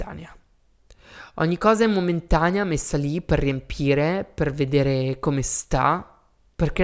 Ogni cosa è momentanea, messa lì per riempire, per vedere come sta, per